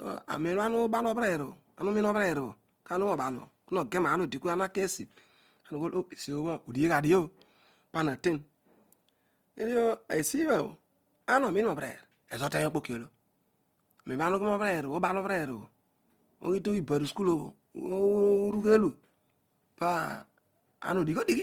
anero ema ujal obereer obho ana ughol oberea obho ana uloghom ubal obho ponoge aarolo dikua ena kiazi esrobho udigha dio ohi nau ten esibha bho ana obimi hio nobereer ezo oteny okpoti oolo nen ema ubhin obereer obho ubal obereer obho ughi tibaru sukui obho uarughehe pa ana odighodighi